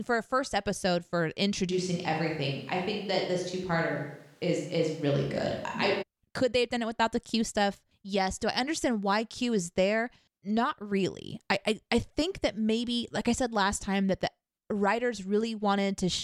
for a first episode for introducing everything, I think that this two parter is is really good. Yeah. I could they have done it without the Q stuff? Yes. Do I understand why Q is there? Not really. I, I, I think that maybe, like I said last time, that the writers really wanted to